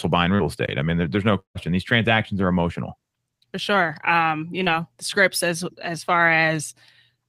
buying real estate. I mean, there, there's no question. These transactions are emotional. For sure. Um, you know, the scripts as as far as